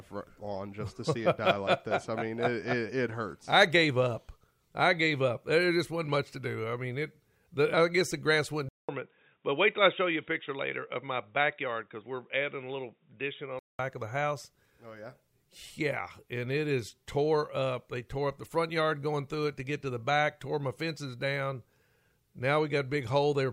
front lawn just to see it die like this. I mean, it, it, it hurts. I gave up. I gave up. There just wasn't much to do. I mean, it. The, I guess the grass went dormant. But wait till I show you a picture later of my backyard because we're adding a little addition on the back of the house. Oh yeah. Yeah, and it is tore up. They tore up the front yard going through it to get to the back. Tore my fences down. Now we got a big hole. They were